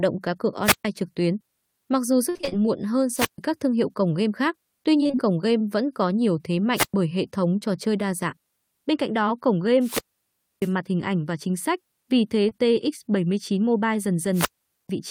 động cá cược online trực tuyến. Mặc dù xuất hiện muộn hơn các thương hiệu cổng game khác, Tuy nhiên, cổng game vẫn có nhiều thế mạnh bởi hệ thống trò chơi đa dạng. Bên cạnh đó, cổng game mặt hình ảnh và chính sách, vì thế TX79 Mobile dần dần vị